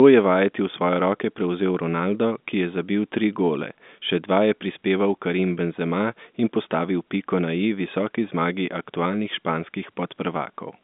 je vajeti v svoje roke prevzel Ronaldo, ki je zabil tri gole, še dva je prispeval Karim Benzema in postavil piko na i visoki zmagi aktualnih španskih podprvakov.